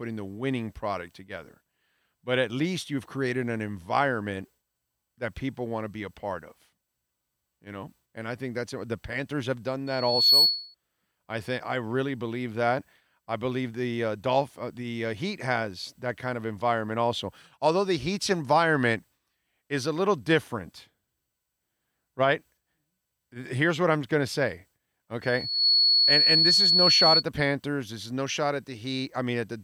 putting the winning product together. But at least you've created an environment that people want to be a part of. You know, and I think that's the Panthers have done that also. I think I really believe that. I believe the uh, Dolph, uh, the uh, Heat has that kind of environment also. Although the Heat's environment is a little different right? Here's what I'm going to say, okay? And and this is no shot at the Panthers. This is no shot at the Heat. I mean, at the